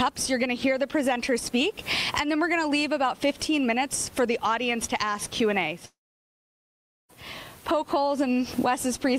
Cups, you're going to hear the presenter speak. And then we're going to leave about 15 minutes for the audience to ask Q&A. So poke holes in Wes's